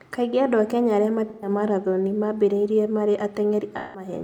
Kaingĩ andũ a Kenya arĩa mathiaga marathoni mambĩrĩria marĩ ateng'eri mahenya.